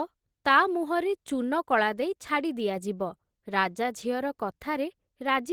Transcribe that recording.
ତା’ ମୁହଁରେ ଚୂନକଳା ଦେଇ ଛାଡ଼ିଦିଆଯିବ, ରାଜା ଝିଅର କଥାରେ ରାଜି